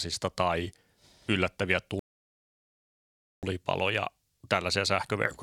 tai yllättäviä tulipaloja, tällaisia sähköverkon